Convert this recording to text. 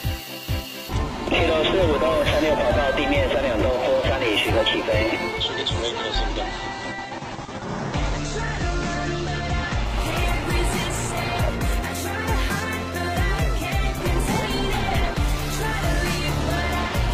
I can't with all